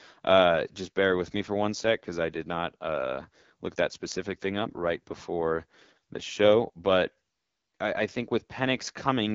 uh, just bear with me for one sec because I did not uh, look that specific thing up right before the show. But I, I think with Penix coming